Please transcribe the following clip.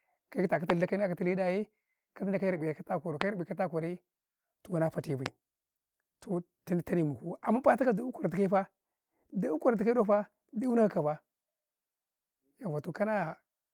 ka 'yar ნ be katau a kwarau, ka 'yar ნe ta a kwarau yee, toh na fate bay toh tone muku, amman fa ɗata kau ka kwartuka yee faa, dawuu kwartaka yee faa du raka faa yauwa toh kana